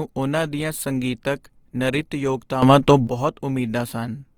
ਉਨ੍ਹਾਂ ਦੀਆਂ ਸੰਗੀਤਕ, ਨਰਿਤ ਯੋਗਤਾਵਾਂ ਤੋਂ ਬਹੁਤ ਉਮੀਦਾਂ ਸਨ।